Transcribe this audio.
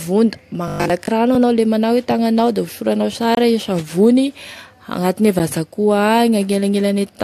savony da mangalaky rano anao lemanao e tagnanao da osoranao sara e savony, agn'atiny e vazakoho agny, agnelagnelane